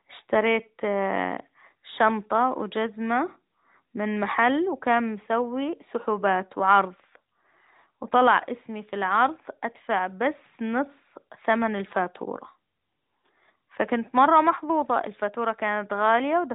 إشتريت شنطة وجزمة من محل وكان مسوي سحوبات وعرظ، وطلع إسمي في العرظ أدفع بس نص ثمن الفاتورة، فكنت مرة محظوظة الفاتورة كانت غالية،